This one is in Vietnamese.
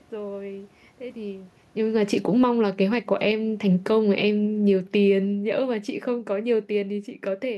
rồi thế thì nhưng mà chị cũng mong là kế hoạch của em thành công và em nhiều tiền nhỡ mà chị không có nhiều tiền thì chị có thể